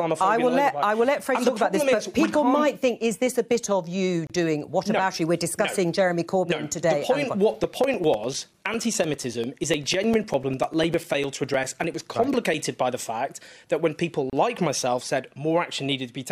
Islamophobia. I will let I will let Fred talk about this, but people might think, is this a bit of you doing what about no, you? We're discussing no, Jeremy Corbyn no. today. The point, what the point was, anti-Semitism is a genuine problem that Labour failed to address, and it was complicated right. by the fact that when people like myself said more action needed to be